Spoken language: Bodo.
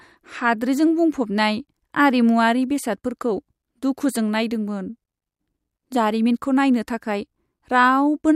हाद्रिजों बुंफबनाय आरिमुआरि बेसादफोरखौ दुखुजों नायदोंमोन। जारिमिनखौ नायनो थाखाय रावबो